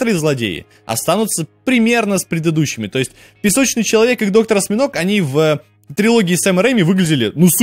злодеи останутся примерно с предыдущими. То есть Песочный Человек и Доктор Осьминог, они в трилогии Сэма Рэйми выглядели, ну,